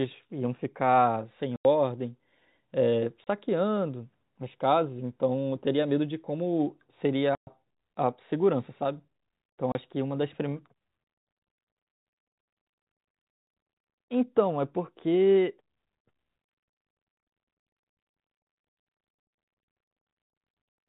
iam ficar sem ordem, é, saqueando as casas, então eu teria medo de como seria a, a segurança, sabe? Então acho que uma das prim... Então, é porque